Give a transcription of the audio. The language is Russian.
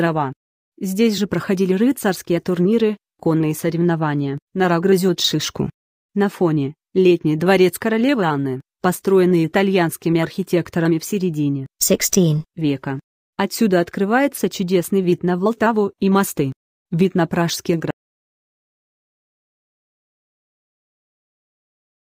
дрова. Здесь же проходили рыцарские турниры, конные соревнования. Нора грызет шишку. На фоне – летний дворец королевы Анны, построенный итальянскими архитекторами в середине 16 века. Отсюда открывается чудесный вид на Волтаву и мосты. Вид на Пражский град.